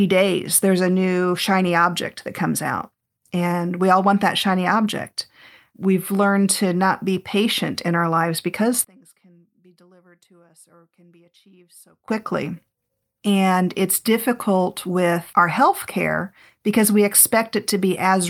days, there's a new shiny object that comes out, and we all want that shiny object. We've learned to not be patient in our lives because things can be delivered to us or can be achieved so quickly. And it's difficult with our health care because we expect it to be as